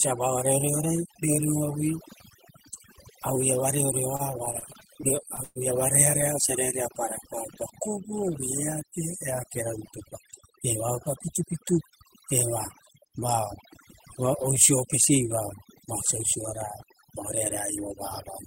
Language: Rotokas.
vaia reoreorai aueiava reoreoa vaoia ragai auiava rearea osa rearea paraepao auepa koro oo eake, eakeara rutupa evapa pitupitu eva vao oa oisio opesiei, osia oisoa va rearea vao